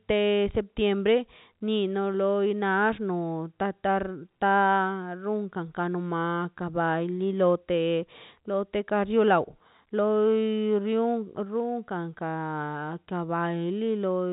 loi de septiembre ni no loi na nax no ta tar ta runkan ka ne mana kabay lilo te lote kachio law loi rion runkan kan ka kabay liloi